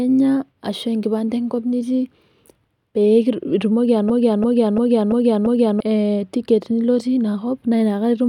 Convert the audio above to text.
ekenya ashu enkipande enkop nitii piitumoki anoto etiket nilotie inakop naa inakata